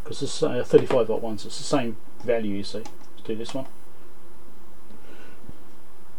because it's a uh, 35 volt one, so it's the same value you see. Let's do this one.